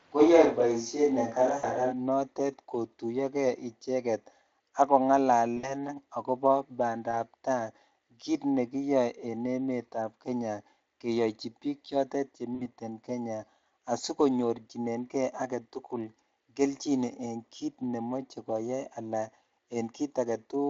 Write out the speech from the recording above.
koyoe boisiet ne kararan notet kotuiyokei icheket ak ko ngalalen akobo bandabtai, kiit ne kiyoe en emetab Kenya, keyochi piik chotet chemiten Kenya, asikonyorchinenkei ake tugul kelchin en kiit ne moche koyai ala en kiit ake